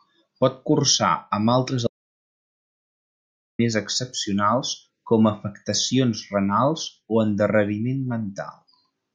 Pot cursar amb altres més excepcionals com afectacions renals o endarreriment mental.